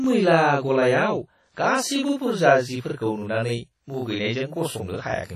मैला गलायाव गासैबो बुरजा जिफोरखौ नुनानै मुगैनायजों गसंनो हायाखैमोन।